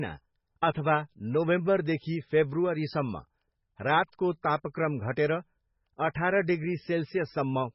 अथवा नोभेम्बरदेखि फेब्रुअरीसम्म, रातको तापक्रम घटेर अठार डिग्री सेल्सियससम्म